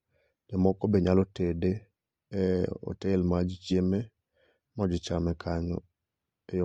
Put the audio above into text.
Jomoko be nyalo tede e otel maji chieme ma ji chame kanyo e yo